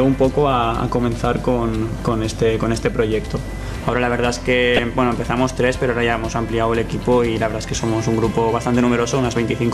un poco a, comenzar con, este, con este proyecto. Ahora la verdad es que, bueno, empezamos tres, pero ahora ya hemos ampliado el equipo y la verdad es que somos un grupo bastante numeroso, unas 25